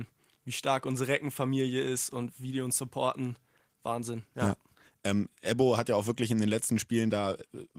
wie stark unsere Reckenfamilie ist und wie die uns supporten. Wahnsinn, ja. ja. Ähm, Ebo hat ja auch wirklich in den letzten Spielen da